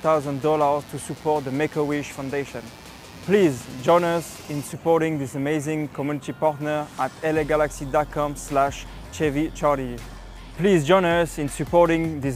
$1,000 to support the Make-A-Wish Foundation. Please join us in supporting this amazing community partner at lagalaxy.com slash Charlie. Please join us in supporting this